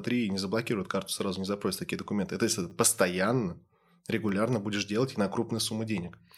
три не заблокируют карту, сразу не запросят такие документы. Это если ты постоянно, регулярно будешь делать и на крупные суммы денег.